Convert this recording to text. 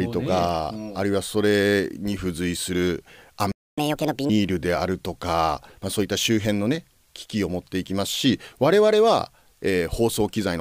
りとか、ねうん、あるいはそれに付随する雨よけのビニールであるとか、まあ、そういった周辺のね機器を持っていきますし我々は、えー、放送機材の